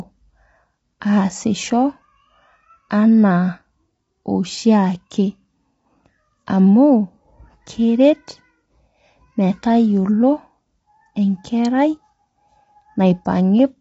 aasisho anaa oshiake amu keret metayiolo enkerai naipang'ipang'